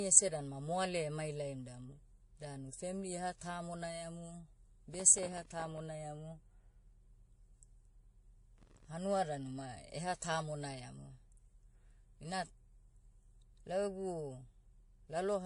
ese dan ma moale emailaim damu- danu femli eha tamonaiamu, bese eha tamonaiamu, hanua danu ma eha tamonaiamu. Ina, lau egu,